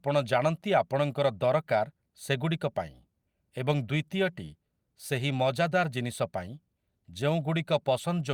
ଆପଣ ଜାଣନ୍ତି ଆପଣଙ୍କର ଦରକାର ସେଗୁଡ଼ିକ ପାଇଁ ଏବଂ ଦ୍ୱିତୀୟଟି ସେହି ମଜାଦାର ଜିନିଷ ପାଇଁ ଯେଉଁଗୁଡ଼ିକ ପସନ୍ଦଯୋଗ୍ୟ